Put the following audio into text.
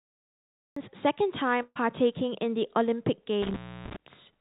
Chen's second time partaking in the Olympic games